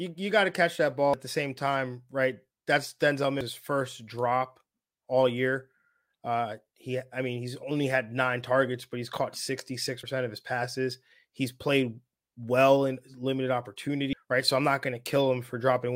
You you got to catch that ball, at the same time, right? That's Denzel Mims' first drop all year. Uh, he, I mean, he's only had nine targets, but he's caught sixty six percent of his passes. He's played well in limited opportunities, right? So I'm not going to kill him for dropping